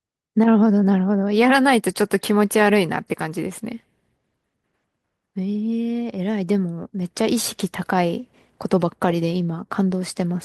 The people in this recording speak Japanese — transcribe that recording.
なるほど、なるほど。やらないとちょっと気持ち悪いなって感じですね。ええ偉い。でも、めっちゃ意識高いことばっかりで今、感動してま